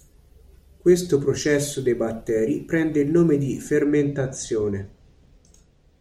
Questo processo dei batteri prende il nome di "fermentazione".